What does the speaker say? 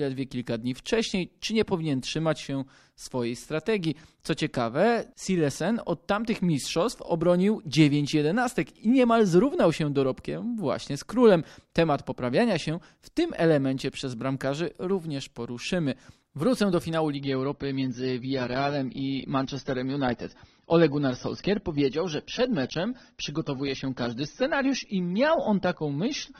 ledwie kilka dni wcześniej, czy nie powinien trzymać trzymać się swojej strategii. Co ciekawe, Silesen od tamtych mistrzostw obronił 9 jedenastek i niemal zrównał się dorobkiem właśnie z królem. Temat poprawiania się w tym elemencie przez bramkarzy również poruszymy. Wrócę do finału Ligi Europy między Villarrealem i Manchesterem United. Ole Gunnar Solskjaer powiedział, że przed meczem przygotowuje się każdy scenariusz i miał on taką myśl,